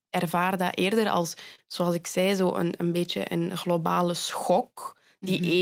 ervaar dat eerder als, zoals ik zei, zo een, een beetje een globale schok die mhm.